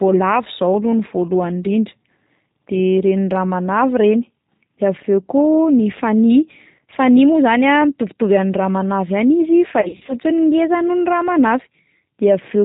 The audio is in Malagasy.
voalavo zao aloha ny voalohany indrindra, de reny ramanavy ireny, de avy eo koa ny fanihy, fanihy moa zany a mitovitovy amin'ny ramanavy ihany izy fa izy fotsiny ngeza noho ny ramanavy, de avy eo